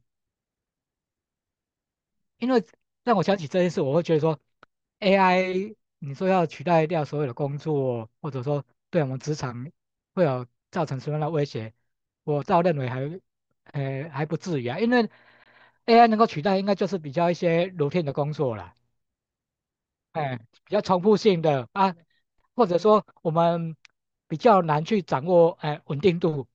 因为让我想起这件事，我会觉得说，AI 你说要取代掉所有的工作，或者说对我们职场会有造成什么样的威胁，我倒认为还，呃，还不至于啊，因为 AI 能够取代应该就是比较一些 routine 的工作啦，哎，比较重复性的啊，或者说我们比较难去掌握，哎，稳定度